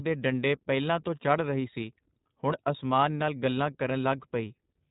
ਦੇ ਡੰਡੇ ਪਹਿਲਾਂ ਤੋਂ ਚੜ੍ਹ ਰਹੀ ਸੀ, ਹੁਣ ਅਸਮਾਨ ਨਾਲ ਗੱਲਾਂ ਕਰਨ ਲੱਗ ਪਈ.